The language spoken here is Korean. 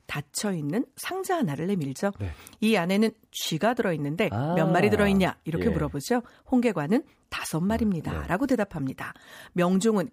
닫혀 있는 상자 하나를 내밀죠. 네. 이 안에는 쥐가 들어 있는데 아, 몇 마리 들어 있냐 이렇게 예. 물어보죠. 홍계관은 다섯 음, 마리입니다라고 네. 대답합니다. 명종은